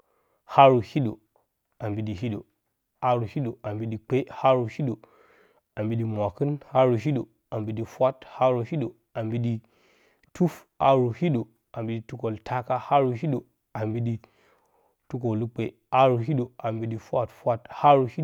haarə hidə a mbiɗi hiɗə, haarə hiɗə a mbiɗi kpe, haarə hiɗə a mbiɗi mwakɨ, haarə hiɗə a mbiɗi fwat, haarə hiɗə a mbiɗi tuf, haarə hiɗə a mbiɗi take itaka, haarə hiɗə a mbiɗi tukolukpe, haarə hiɗə a mbiɗi fwafwat haarə hidɗə